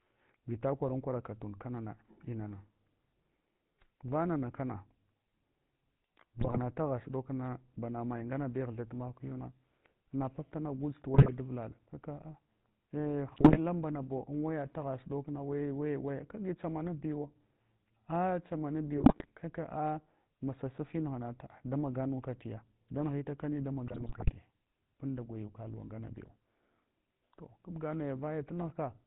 vita kwaran kwanranka tund kanana inana, vanana kana vaghna taghasuɗna bana mayanganabe ghtha makunyana na puta putana gudʒtu waya davlaɗa, kaka wewae kagi tsamanabiwa, a tsamanabiw kaka a masa sufi nughanata, damaga nuka tiya dan nighutakani damaganukatiya banda gwayuka luwa ngana bew. T kabga naya vaya tanaghka.